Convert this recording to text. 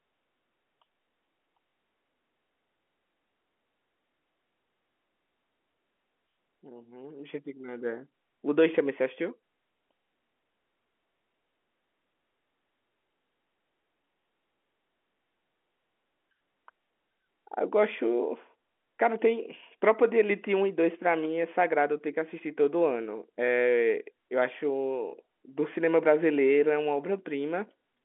Uhum, gente indignada. O 2 também você assistiu? Ah, Eu gosto. Cara, tem. Tropa de Elite um e dois pra mim é sagrado, eu tenho que assistir todo ano. É... Eu acho. Do cinema brasileiro é uma obra-prima,